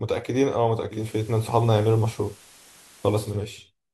متاكدين اه متاكدين في اتنين صحابنا هيعملوا المشروع خلاص ماشي